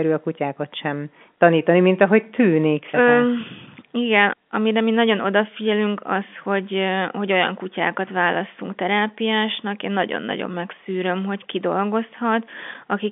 a kutyákat sem tanítani, mint ahogy tűnik. Szóval. Ö, igen, Amire mi nagyon odafigyelünk az, hogy, hogy olyan kutyákat válasszunk terápiásnak, én nagyon-nagyon megszűröm, hogy ki dolgozhat, akik